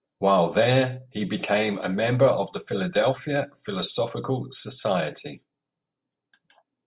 While there, he became a member of the Philadelphia Philosophical Society.